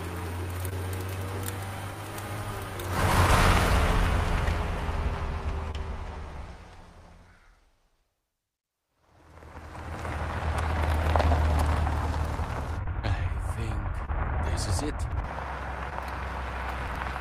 This is it.